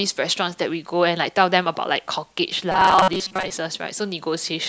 these restaurants that we go and tell them about like lah all these prices right so negotiation